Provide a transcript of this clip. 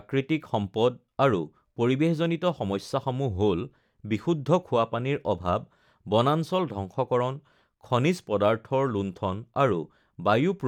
প্ৰাকৃতিক সম্পদ আৰু পৰিৱেশজনিত সমস্যাসমূহ হ'ল বিশুদ্ধ খোৱা পানীৰ অভাৱ বনাঞ্চল ধ্বংসকৰণ খনিজ পদাৰ্থৰ লুণ্ঠন আৰু বায়ু